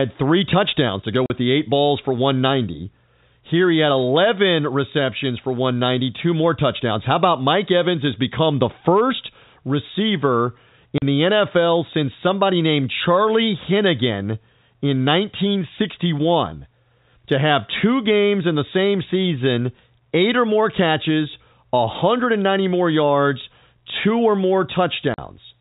had three touchdowns to go with the eight balls for 190. Here he had 11 receptions for 190, two more touchdowns. How about Mike Evans has become the first receiver in the NFL since somebody named Charlie Hennigan in 1961 to have two games in the same season, eight or more catches, 190 more yards, two or more touchdowns.